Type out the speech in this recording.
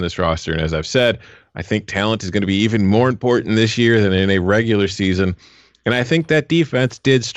this roster. And as I've said, I think talent is going to be even more important this year than in a regular season. And I think that defense did